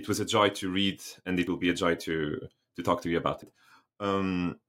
was a joy to read, and it will be a joy to to talk to you about it. Um,